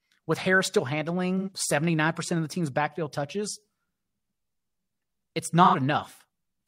with Harris still handling 79% of the team's backfield touches, it's not enough